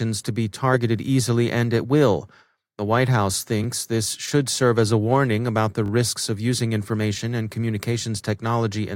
to be targeted easily and at will. The White House thinks this should serve as a warning about the risks of using information and communications technology and